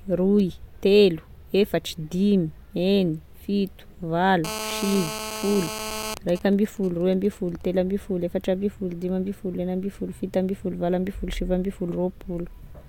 roy, telo, efatry, dimy, eny, fito, valo, sivy, folo, raika ambifolo, roambifolo, telo ambifolo, efatra ambifolo, dimy ambifolo, egnina ambifolo, fito ambifolo, valo ambifolo, sivy ambifolo, roapolo